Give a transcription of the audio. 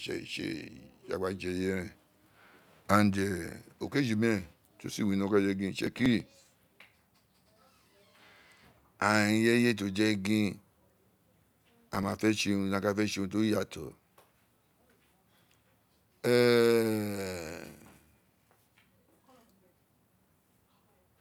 tí a gba jẹ́ ẹye réèn okeji mi rẹ́n tío si winọ́rọ́n o ka jẹgin itsekírí agháàn irẹye tǐ ojẹ gin a ma fẹ tse urun dí agháàn fé kpe tse urun tí o ya áà to éè